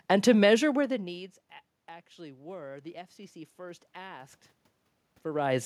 And to measure where the needs a- actually were, the FCC first asked Verizon